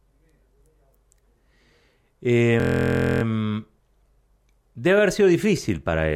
Em, debe haber sido difícil para